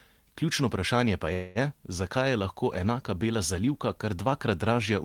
Ključno vprašanje pa je, zakaj je lahko enaka bela zalivka kar dvakrat dražja